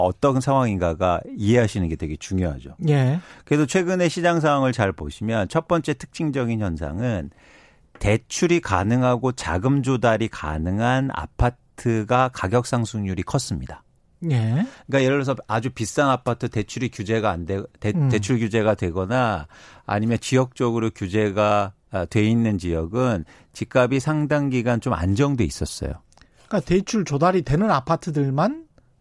어떤 상황인가가 이해하시는 게 되게 중요하죠. 네. 예. 그래서 최근에 시장 상황을 잘 보시면 첫 번째 특징적인 현상은 대출이 가능하고 자금 조달이 가능한 아파트가 가격 상승률이 컸습니다. 예. 그러니까 예를 들어서 아주 비싼 아파트 대출이 규제가 안 돼, 대, 음. 대출 규제가 되거나 아니면 지역적으로 규제가 아, 돼 있는 지역은 집값이 상당 기간 좀 안정돼 있었어요. 그러니까 대출 조달이 되는 아파트들만